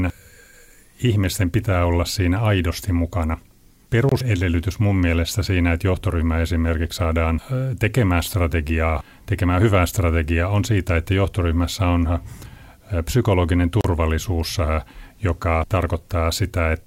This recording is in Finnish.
ihmisten pitää olla siinä aidosti mukana. Perusedellytys mun mielestä siinä, että johtoryhmä esimerkiksi saadaan tekemään strategiaa, tekemään hyvää strategiaa, on siitä, että johtoryhmässä on psykologinen turvallisuus, joka tarkoittaa sitä, että